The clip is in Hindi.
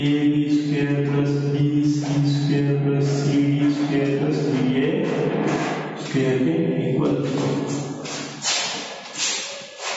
A B square plus B C square plus C D square plus B A square के इक्वल